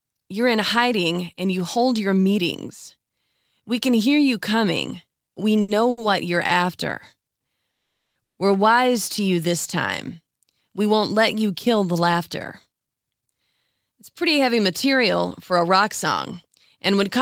You're in hiding and you hold your meetings. We can hear you coming. We know what you're after. We're wise to you this time. We won't let you kill the laughter. It's pretty heavy material for a rock song. And when